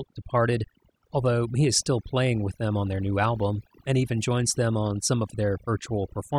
departed, although he is still playing with them on their new album, and even joins them on some of their virtual